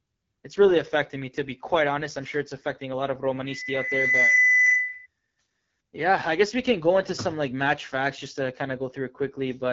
it's really affecting me to be quite honest. I'm sure it's affecting a lot of Romanisti out there, but yeah. Yeah, I guess we can go into some like match facts just to kind of go through it quickly, but